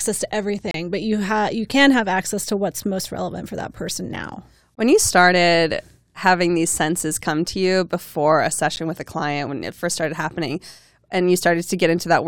access to everything, but you have you can have access to what's most relevant for that person now. When you started having these senses come to you before a session with a client when it first started happening and you started to get into that